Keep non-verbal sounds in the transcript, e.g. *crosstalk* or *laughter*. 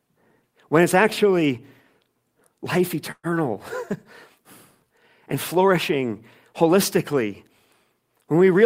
when it's actually life eternal *laughs* and flourishing holistically. When we